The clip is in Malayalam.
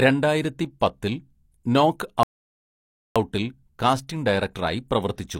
രണ്ടായിരത്തി പത്തില്‍ നോക്ക് ഔട്ടിൽ കാസ്റ്റിംഗ് ഡയറക്ടറായി പ്രവർത്തിച്ചു.